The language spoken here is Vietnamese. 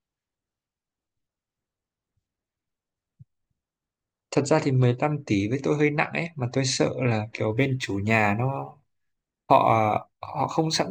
thật ra thì 15 tỷ với tôi hơi nặng ấy, mà tôi sợ là kiểu bên chủ nhà nó họ họ không sẵn